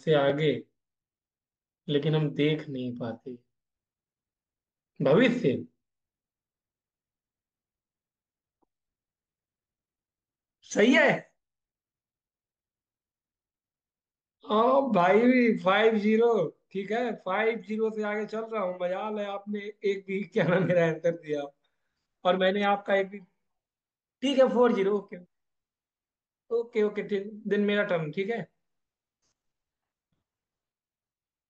आगे लेकिन हम देख नहीं पाते भविष्य सही है ओ भाई फाइव जीरो ठीक है फाइव जीरो से आगे चल रहा हूँ मजाल है आपने एक भी क्या नाम मेरा आंसर दिया और मैंने आपका एक भी ठीक है four zero okay okay okay ठीक दिन मेरा टर्न ठीक है